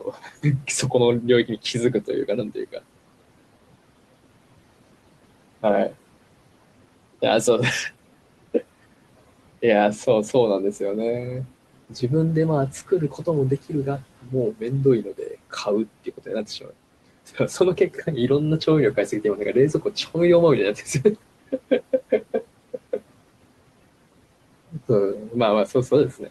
と、そこの領域に気づくというか、なんというか。はい。いや、そう、いや、そう、そうなんですよね。自分でまあ作ることもできるが、もうめんどいので買うっていうことになってしまう。その結果、いろんな調味料買いすぎて、今なんか冷蔵庫調味料まみれになってるんですよ そう、まあまあ、そうそうですね。